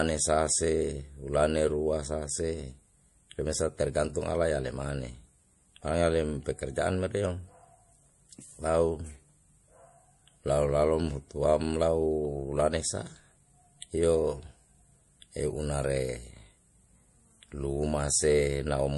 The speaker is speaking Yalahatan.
sase ulane rua sase rumesa tergantung ala yale mane aranem pekerjaan merio lau lau lalo mhutuam lau lane sa yo e unare lumase nau